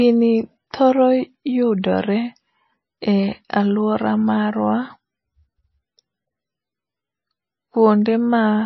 Gini thoro yudore e aluora marwa kuonde ma